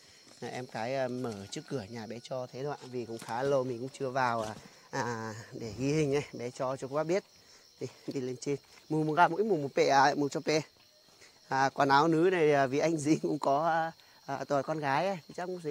à, em cái uh, mở trước cửa nhà bé cho thế đoạn vì cũng khá lâu mình cũng chưa vào à, à, để ghi hình ấy bé cho cho cô bác biết thì đi lên trên mù một gà mỗi mù một pẹ à, mù cho pẹ à, còn áo nữ này à, vì anh dính cũng có à, à toàn con gái ấy, chắc cũng sẽ